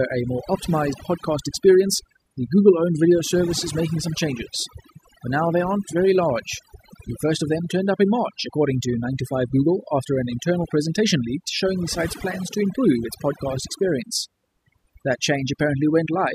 a more optimized podcast experience, the Google owned video service is making some changes for now they aren't very large. The first of them turned up in March, according to 9to5 Google, after an internal presentation leaked showing the site's plans to improve its podcast experience. That change apparently went